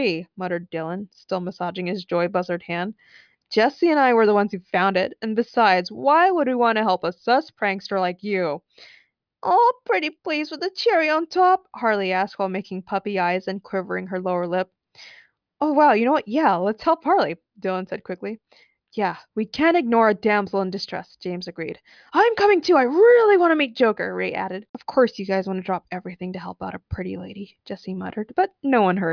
we? muttered Dylan, still massaging his joy buzzard hand. Jesse and I were the ones who found it, and besides, why would we want to help a sus prankster like you? Oh, pretty pleased with the cherry on top? Harley asked while making puppy eyes and quivering her lower lip. Oh, wow, you know what? Yeah, let's help Harley, Dylan said quickly. Yeah, we can't ignore a damsel in distress, James agreed. I'm coming too. I really want to meet Joker, Ray added. Of course, you guys want to drop everything to help out a pretty lady, Jesse muttered, but no one heard